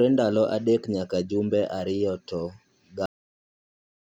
ndalo adek nyaka jumbe ariyo to gamo